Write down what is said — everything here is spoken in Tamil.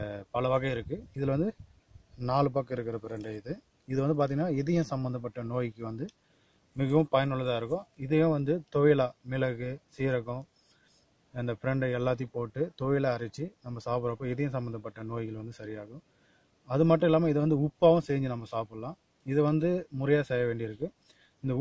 பல வகை இருக்குது இதில் வந்து நாலு பக்கம் இருக்கிற ஃப்ரெண்டை இது இது வந்து பார்த்திங்கன்னா இதயம் சம்மந்தப்பட்ட நோய்க்கு வந்து மிகவும் பயனுள்ளதாக இருக்கும் இதையும் வந்து துவையலாக மிளகு சீரகம் அந்த ஃப்ரெண்டை எல்லாத்தையும் போட்டு துவையலாக அரைச்சி நம்ம சாப்பிட்றப்போ இதையும் சம்மந்தப்பட்ட நோய்கள் வந்து சரியாகும் அது மட்டும் இல்லாமல் இதை வந்து உப்பாகவும் செஞ்சு நம்ம சாப்பிட்லாம் இது வந்து முறையாக செய்ய வேண்டியிருக்கு இந்த